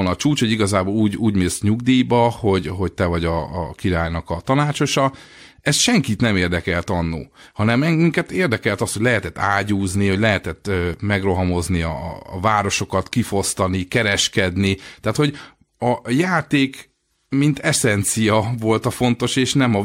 volna a csúcs, hogy igazából úgy, úgy mész nyugdíjba, hogy, hogy te vagy a, a királynak a tanácsosa, ez senkit nem érdekelt annó, hanem minket érdekelt az, hogy lehetett ágyúzni, hogy lehetett ö, megrohamozni a, a városokat, kifosztani, kereskedni, tehát hogy a játék mint eszencia volt a fontos, és nem a